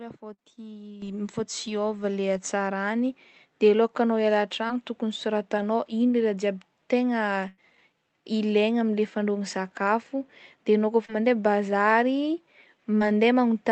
fao tia fao tsy hiôva lay hatsarany de laoka anao hiala antrano tokony soratanao ino raha jiaby tegna ilaigna am'le fandrahoina sakafo de ianao kaofa mandeha bazary mandeha